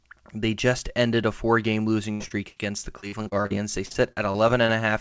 They just ended a four game losing streak against the Cleveland Guardians. They sit at 11 and a half